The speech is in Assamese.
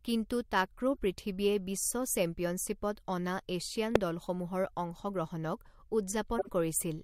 কিন্তু টাক্ৰ' পৃথিৱীয়ে বিশ্ব চেম্পিয়নশ্বিপত অনা এছিয়ান দলসমূহৰ অংশগ্ৰহণক উদযাপন কৰিছিল।